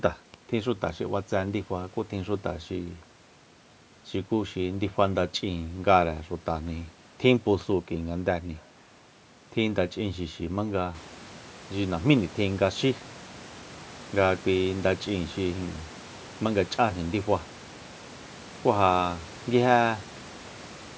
tjin xuta xi b'atse ndifa ku tjin xuta xi- xiku ndifa ndach'íin ngare xutajni tjin pusúu k'ui ngandejni tjin ndach'in xixi jmanga najmí nitjin nga xí nga kui ndach'in xi jmanga ch'ajni ndifa ku ja nguije-